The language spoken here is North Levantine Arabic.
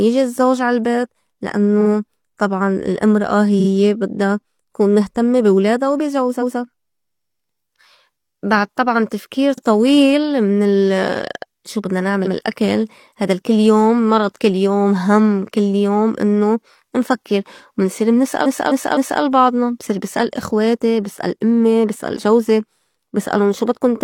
يجي الزّوج عالبيت لأنّو طبعاً الأمرأة هيّ بدّا تكون مهتمّة بي ولادا وبي جوزا بعد طبعاً تفكير طويل من الشو بدنا نعمل أكل هيدا كل يوم مرض كل يوم هم كل يوم إنّو نفكّر ونصير منسأل بعضنا، بصير بسأل إخواتي، بسأل أمّي، بسأل جوزي، بسألُن شو بدكُن